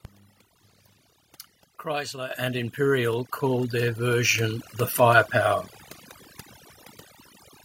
Chrysler and Imperial called their versions the "FirePower".